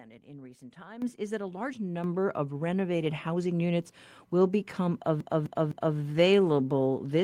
in recent times is that a large number of renovated housing units will become available this